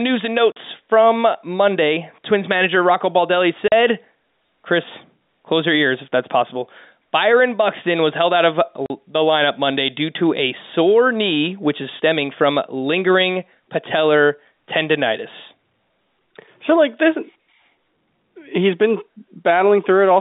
news and notes from Monday. Twins manager Rocco Baldelli said, Chris, close your ears if that's possible. Byron Buxton was held out of the lineup Monday due to a sore knee, which is stemming from lingering patellar tendonitis. So, like this, he's been battling through it all